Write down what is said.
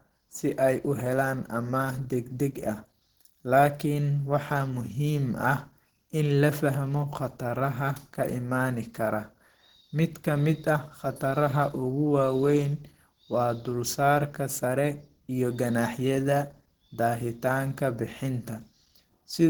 si ay u helaan amaah degdeg ah. Laakiin, waxaa muhiim ah in la fahmo khataraha ka imaan kara. Mid ka mid ah khataraha ugu waaweyn waa dulsaarka sare iyo ganaaxyada daahitaanka bixinta.